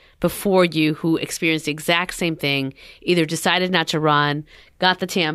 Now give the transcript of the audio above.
before you who experienced the exact same thing, either decided not to run, got the